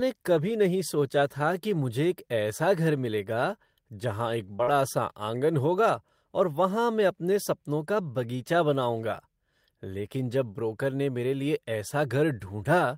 कभी नहीं सोचा था कि मुझे एक ऐसा घर मिलेगा जहां एक बड़ा सा आँगन होगा और वहाँ मैं अपने सपनों का बगीचा बनाऊंगा, लेकिन जब ब्रोकर ने मेरे लिए ऐसा घर ढूंढ़ा,